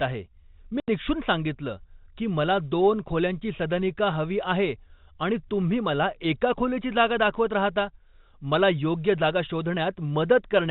आहे. मी निक्षून सांगितलं की मला दोन खोल्यांची सदनिका हवी आहे आणि तुम्ही मला एका खोलीची जागा दाखवत राहता. मला योग्य जागा शोधण्यात मदत करण्यात